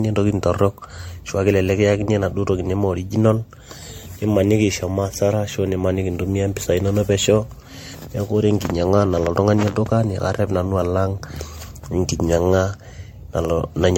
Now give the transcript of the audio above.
intokitin torrok ashua kelelek kiyakini enaduo toki neme original nimaniki ishomo asara ashu nimaniki intumia impisai inonok pesho neeku ore enkinyiang'a nalo oltung'ani olduka karrep nanu alang enkinyiang'a